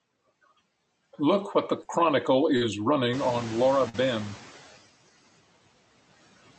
Look what the Chronicle is running on Laura Ben.